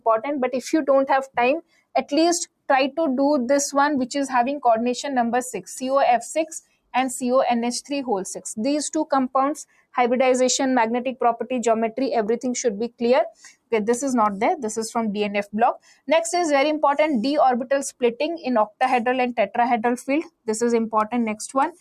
important but if you don't have time at least try to do this one which is having coordination number 6 cof6 and CONH3 whole 6. These two compounds, hybridization, magnetic property, geometry, everything should be clear. Okay, this is not there. This is from DNF block. Next is very important d orbital splitting in octahedral and tetrahedral field. This is important next one.